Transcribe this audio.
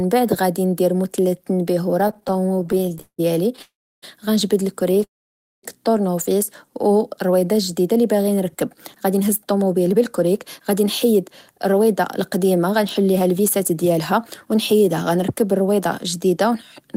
بعد غدي ندير متلت التنبيه ورا طموبيل ديالي، غنجبد الكريك، طورنوفيس، أو الرويضة الجديدة لباغي نركب، غدي نهز الطموبيل بالكريك، غدي نحيد الرويضة القديمة، غنحل ليها ڤيسات ديالها ونحيدها، غنركب الرويضة جديدة